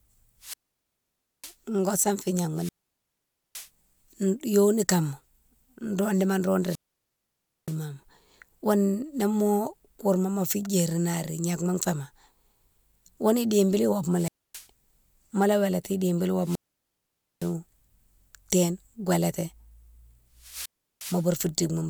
Go sanfi yama ni, yoni kama nro dimo nro ro yone, ghounne dimo kourma mo fé djirine nari gnékma fémo ghounne idibili wobmalé, mola wélati idibile téne wélati bourfo digma